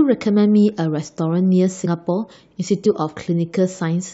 recommend Me A Restaurant near Singapore Institute of Clinical Sciences